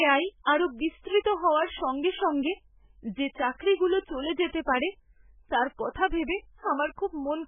AI আরও বিস্তৃত হওয়ার সঙ্গে সঙ্গে যে চাকরিগুলো চলে যেতে পারে তার কথা ভেবে আমার খুব মন